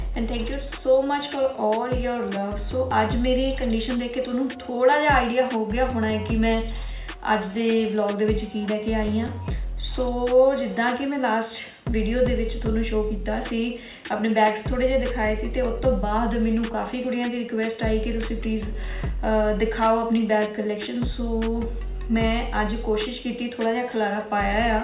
and thank you so much for all your love so ਅੱਜ ਮੇਰੀ condition ਦੇਖ ਕੇ ਤੁਹਾਨੂੰ ਥੋੜਾ ਜਿਹਾ ਆਈਡੀਆ ਹੋ ਗਿਆ ਹੋਣਾ ਹੈ ਕਿ ਮੈਂ ਅੱਜ ਦੇ ਵਲੌਗ ਦੇ ਵਿੱਚ ਕੀ ਲੈ ਕੇ ਆਈ ਹਾਂ ਸੋ ਜਿੱਦਾਂ ਕਿ ਮੈਂ ਲਾਸਟ ਵੀਡੀਓ ਦੇ ਵਿੱਚ ਤੁਹਾਨੂੰ ਸ਼ੋਅ ਕੀਤਾ ਸੀ ਆਪਣੇ ਬੈਗਸ ਥੋੜੇ ਜਿਹਾ ਦਿਖਾਏ ਸੀ ਤੇ ਉਸ ਤੋਂ ਬਾਅਦ ਮੈਨੂੰ ਕਾਫੀ ਕੁੜੀਆਂ ਦੀ ਰਿਕੁਐਸਟ ਆਈ ਕਿ ਤੁਸੀਂ ਪਲੀਜ਼ ਦਿਖਾਓ ਆਪਣੀ ਬੈਗ ਕਲੈਕਸ਼ਨ ਸੋ मैं अज कोशिश की थोड़ा जहा खलारा पाया आ